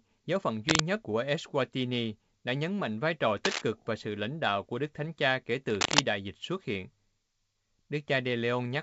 giáo phận duy nhất của Eswatini, đã nhấn mạnh vai trò tích cực và sự lãnh đạo của Đức Thánh Cha kể từ khi đại dịch xuất hiện. Đức cha De Leon nhắc